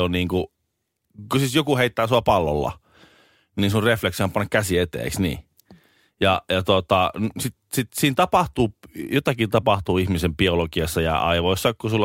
ole niin kuin, kun siis joku heittää sua pallolla, niin sun refleksi on panna käsi eteen, niin? Ja, ja tota, sit, sit, siinä tapahtuu, jotakin tapahtuu ihmisen biologiassa ja aivoissa, kun sulla